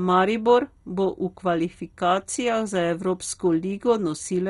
Maribor bo v kvalifikacijah za Evropsko ligo nosilec